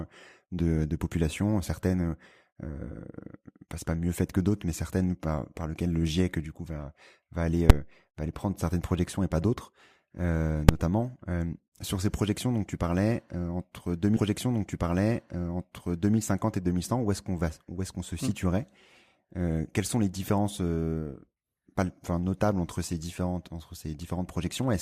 euh, de, de population. Certaines euh, passent bah, pas mieux faites que d'autres, mais certaines par, par lesquelles le GIEC du coup va va aller euh, va aller prendre certaines projections et pas d'autres, notamment. sur ces projections dont tu parlais entre 2050 et 2100, où est-ce qu'on va où est-ce qu'on se mmh. situerait Quelles sont les différences enfin, notable entre ces différentes entre ces différentes projections Est-ce